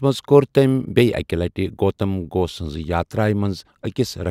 منٛز کوٚر تٔمۍ بییہِ اکہِ لٹہِ گوتم گھوس سنٛز یاترا منٛز أکِس